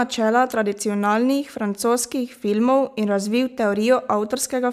načela tradicionalnih francoskih filmov in razvil teorijo avtorskega